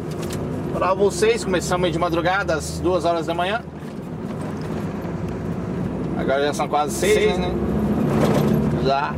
Pra vocês, começamos aí de madrugada, às 2 horas da manhã. Agora já são quase 6, né? Já